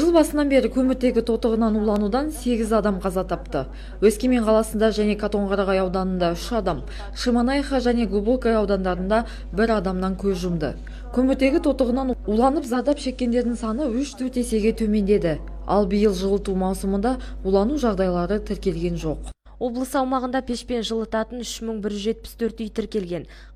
басынан бері көміртегі тотығынан уланудан 8 адам қаза тапты. Өскемен қаласында және Катонғарағай ауданында 3 адам, Шыманайха және Губылкай аудандарында бір адамнан көз жұмды. Көміртегі тотығынан уланып задап шеккендердің саны 3-4 есеге төмендеді. Ал биыл жылыту маусымында улану жағдайлары тіркелген жоқ облыс аумағында пешпен жылытатын 3174 үй тіркелген